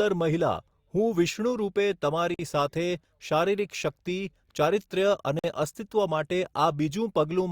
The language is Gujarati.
મહિલા, હું વિષ્ણુ રૂપે તમારી સાથે, શારીરિક શક્તિ, ચારિત્ર્ય અને અસ્તિત્વ માટે આ બીજું પગલું